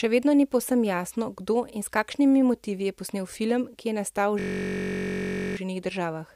Še vedno ni povsem jasno, kdo in s kakšnimi motivi je posnel film, ki je nastal Združenih državah.